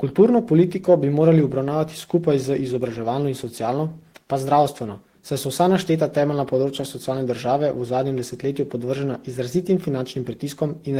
Kulturno politiko bi morali obravnavati skupaj z izobraževalno in socialno, pa z zdravstveno, saj so vsa našteta temeljna področja socialne države v zadnjem desetletju podvržena izrazitim finančnim pritiskom in